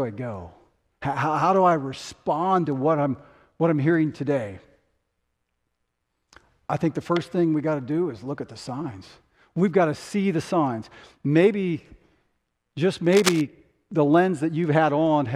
I go? How, how, do I respond to what I'm, what I'm hearing today? I think the first thing we got to do is look at the signs. We've got to see the signs. Maybe, just maybe, the lens that you've had on